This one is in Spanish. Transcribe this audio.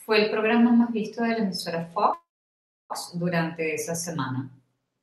Fue el programa más visto de la emisora Fox durante esa semana.